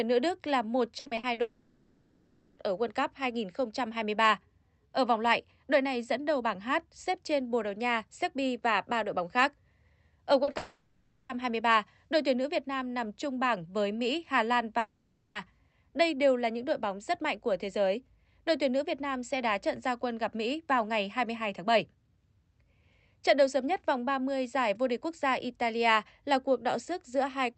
nữ Đức là một trong 12 đội ở World Cup 2023. Ở vòng loại, đội này dẫn đầu bảng H, xếp trên Bồ Đào Nha, Serbia và ba đội bóng khác. Ở World Cup 2023, đội tuyển nữ Việt Nam nằm chung bảng với Mỹ, Hà Lan và Đây đều là những đội bóng rất mạnh của thế giới. Đội tuyển nữ Việt Nam sẽ đá trận giao quân gặp Mỹ vào ngày 22 tháng 7. Trận đấu sớm nhất vòng 30 giải vô địch quốc gia Italia là cuộc đọ sức giữa hai